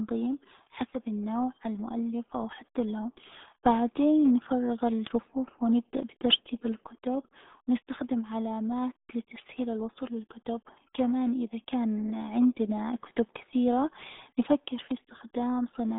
التنظيم حسب النوع، المؤلف، أو حتى اللون، بعدين نفرغ الرفوف ونبدأ بترتيب الكتب، نستخدم علامات لتسهيل الوصول للكتب، كمان إذا كان عندنا كتب كثيرة نفكر في استخدام